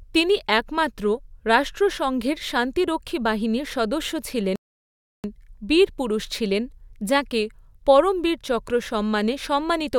তিনি একমাত্র রাষ্ট্রসঙ্ঘের শান্তিরক্ষী বাহিনীর সদস্য ছিলেন বীরপুরুষ ছিলেন যাঁকে 'পরমবীর চক্র' সম্মানে সম্মানিত